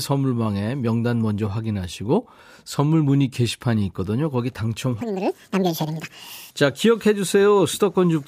선물방에 명단 먼저 확인하시고 선물 문의 게시판이 있거든요. 거기 당첨 확인글을 남겨주셔야 됩니다. 자, 기억해 주세요. 수도권